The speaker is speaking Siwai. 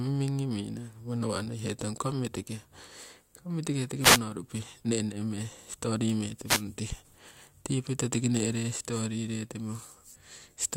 mimmingi minong nawa', nohihe tong kong mitike. Kong mitike tiki monorupih ne'nemeh stori metimo nutihe tii pito tiki ne'reh stori retime,